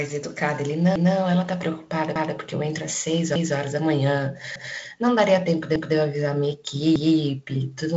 educado, ele: "Não, ela tá preocupada porque eu entro às seis horas da manhã não daria tempo de eu avisar minha equipe e tudo